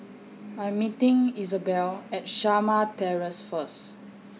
I'm meeting Isabel At Shamah Terrace First